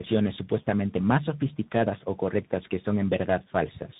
supuestamente más sofisticadas o correctas que son en verdad falsas.